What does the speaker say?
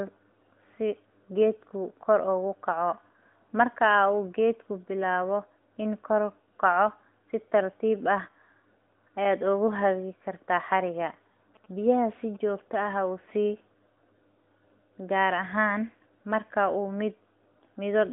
geedka kor ogu kaco . Marka geedka bilaawo in kor u kaco si tartiib ahayaad ogu xiri kartaa xariga biyaha si joogta ah u sii gaar ahaan marka uu midho